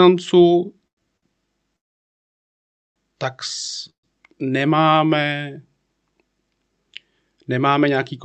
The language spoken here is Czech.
zaměstnanců, tak nemáme, nemáme nějaký